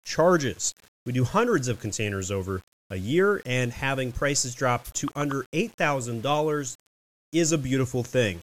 charges. We do hundreds of containers over a year, and having prices drop to under $8,000 is a beautiful thing.